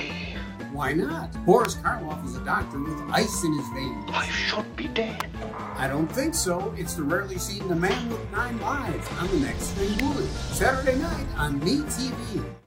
Why not? Boris Karloff is a doctor with ice in his veins. I should be dead. I don't think so. It's the rarely seen The Man with Nine Lives on the next Svengoolie. Saturday night on MeTV.